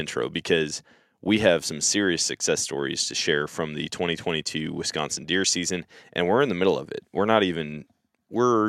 intro because we have some serious success stories to share from the 2022 Wisconsin deer season, and we're in the middle of it. We're not even, we're